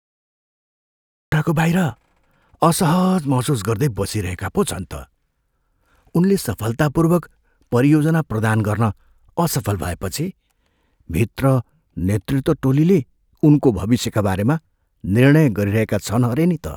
कोठाको बाहिर असहज महसुस गर्दै बसिरहेका पो छन् त। उनले सफलतापूर्वक परियोजना प्रदान गर्न असफल भएपछि भित्र नेतृत्व टोलीले उनको भविष्यका बारेमा निर्णय गरिरहेका छन् अरे नि त।